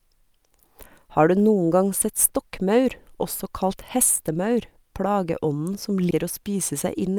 Har du noen gang sett stokkmaur, også kalt hestemaur, plageånden som liker å spise seg inn